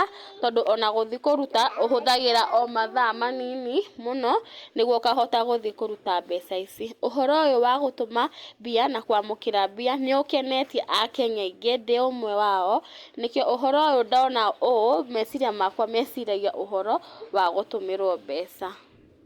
tondũ ona gũthiĩ kũruta ũhũthagĩra o mathaa manini mũno nĩguo ũkahota gũthiĩ kũruta mbeca ici. Ũhoro ũyũ wa gũtũma mbia na kwamũkĩra mbia nĩ ũkenetie akenya aingĩ ndĩ ũmwe wao. Nikĩo ũhoro ũyũ ndona ũũ meciria makwa meciragia ũhoro wa gũtũmĩrwo mbeca.